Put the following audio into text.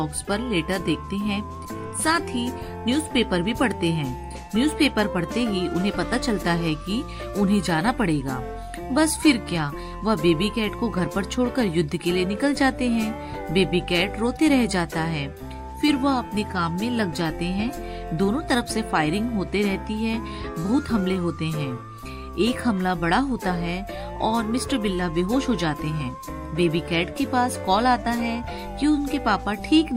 box पर letter देखते हैं साथ ही न्यूज़पेपर भी पढ़ते हैं न्यूज़पेपर पढ़ते ही उन्हें पता चलता है कि उन्हें जाना पड़ेगा बस फिर क्या वह बेबी कैट को घर पर छोड़कर युद्ध के लिए निकल जाते हैं बेबी कैट रोते रह जाता है फिर वह अपने काम में लग जाते हैं दोनों तरफ से फायरिंग होते रहती है बहुत हमले होते हैं एक हमला बड़ा होता है और मिस्टर बिल्ला बेहोश हो जाते हैं बेबी कैट के पास कॉल आता है कि उनके पापा ठीक